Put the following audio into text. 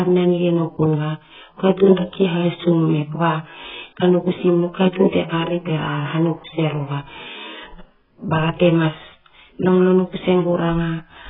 tabna nge noku nga. Katun rke i hasung me kba kanoku simna katun te kari te rarha noku serunga. baga te mas longlo noku sengu ranga.